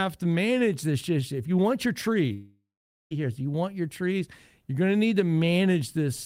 have to manage this issue. If you want your trees, here. Is you want your trees, you're gonna need to manage this